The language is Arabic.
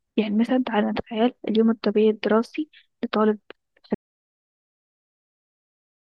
يعني مثلا تعالى نتخيل اليوم الطبيعي الدراسي لطالب في الساعة